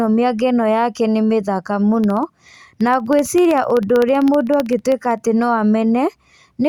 mĩanga ĩno yake nĩ mĩthaka mũno, na ngwĩciria ũndũ ũrĩa mũndũ angĩtuĩka no amene,